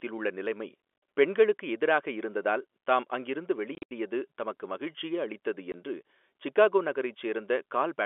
உள்ள நிலைமை பெண்களுக்கு எதிராக இருந்ததால் தாம் அங்கிருந்து வெளியேறியது தமக்கு மகிழ்ச்சியே அளித்தது என்று சிகாகோ நகரைச் சோ்ந்த காா்ல்